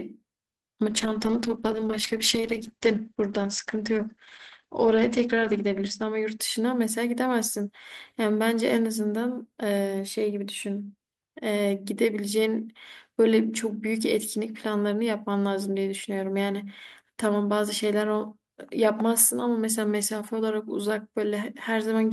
ama çantamı topladın başka bir şehire gittin. Buradan sıkıntı yok. Oraya tekrar da gidebilirsin ama yurt dışına mesela gidemezsin. Yani bence en azından eee, şey gibi düşün. Eee, gidebileceğin böyle çok büyük etkinlik planlarını yapman lazım diye düşünüyorum. Yani tamam bazı şeyler o yapmazsın ama mesela mesafe olarak uzak böyle her zaman